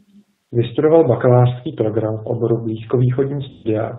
Vystudoval bakalářský program v oboru blízkovýchodní studia